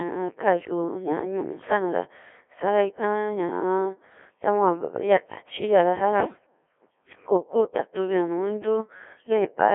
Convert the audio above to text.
ñaa ka´yu ña ñu´u sa´na ra sa´ra ika ñaa tahua yaa tayi íya ra sa´ra kò´o ku tatuvi ña nùù intu le´e paali